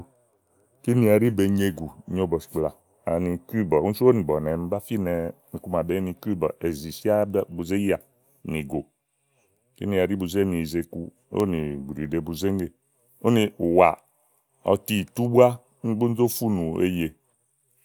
kíni ɛɖí be nyegù nyo bɔ̀sìkplà ani kúìbɛ̀ úni sú ówò nì bɔ̀nɛ̀ mi ba fínɛ finɛ iku màa bèé yi ni kúìbɛ, è zì síá búni zé yià nìgò. kíni ɛɖí bu zé ni yize iku ówò nì bɔ̀nɛ̀ bu zé ŋè úni ùwà ɔtiìtú búá búni zó funù eyè